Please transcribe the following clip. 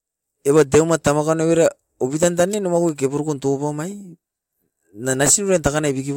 evat deumat tamakan oibira opitan tanai nomaoi keburokon touponai, nanai siben takanai